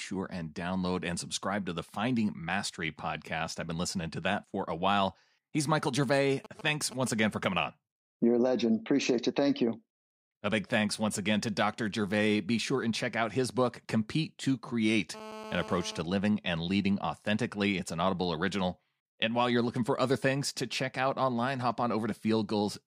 sure and download and subscribe to the Finding Mastery podcast. I've been listening to that for a while. He's Michael Gervais. Thanks once again for coming on. You're a legend. Appreciate you. Thank you. A big thanks once again to Dr. Gervais. Be sure and check out his book, Compete to Create An Approach to Living and Leading Authentically. It's an Audible original. And while you're looking for other things to check out online, hop on over to